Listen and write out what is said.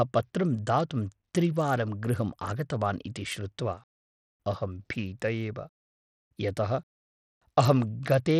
पत्रं दातुं त्रिवारं गृहम् आगतवान् इति श्रुत्वा अहं भीत एव, यतः अहं गते